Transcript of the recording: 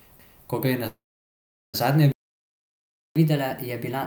Ko ga je nazadnje videla, je bila nemočna petnajstletnica